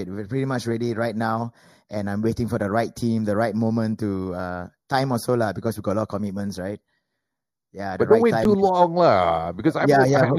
it. We're pretty much ready right now, and I'm waiting for the right team, the right moment to uh, time or so lah, because we got a lot of commitments, right? Yeah, but don't wait time. too long, lah. Because I'm, yeah, yeah. I mean,